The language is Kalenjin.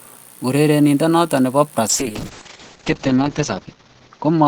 urerenindonoton nebo Brazil, 27,